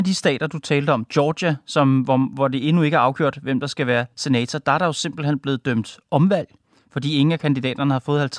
af de stater, du talte om, Georgia, som, hvor, hvor det endnu ikke er afgjort, hvem der skal være senator, der er der jo simpelthen blevet dømt omvalg, fordi ingen af kandidaterne har fået